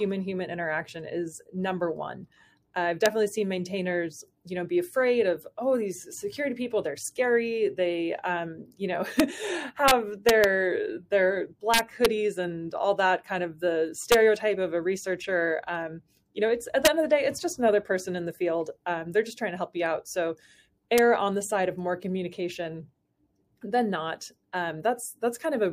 human human interaction is number one I've definitely seen maintainers, you know, be afraid of, oh, these security people, they're scary. They, um, you know, have their their black hoodies and all that kind of the stereotype of a researcher. Um, you know, it's at the end of the day, it's just another person in the field. Um, they're just trying to help you out. So err on the side of more communication than not. Um, that's that's kind of a